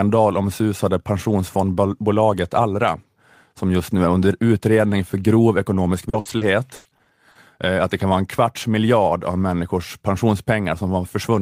skandalomsusade pensionsfondbolaget Allra, som just nu är under utredning för grov ekonomisk brottslighet. Eh, att det kan vara en kvarts miljard av människors pensionspengar som har försvunnit